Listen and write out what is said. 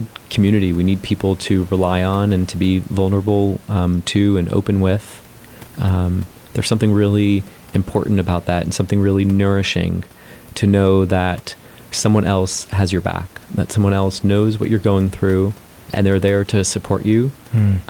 need community. We need people to rely on and to be vulnerable um, to and open with. Um, there's something really important about that and something really nourishing to know that someone else has your back, that someone else knows what you're going through and they're there to support you mm.